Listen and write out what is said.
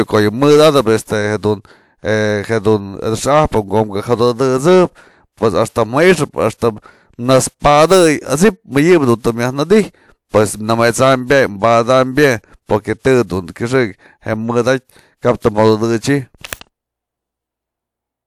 ko'o yë medatëp este je- jedun xa'ajpë ko'om ka jo'ot atësëp pues hasta ja'ixëp hasta naspadëy at'sip mëdyëbe du myaj nëdyjbë pues namet'sambyë je, padam je, porque të du kyëxëk je mëdatyë kap të jo'ot atëchi'i.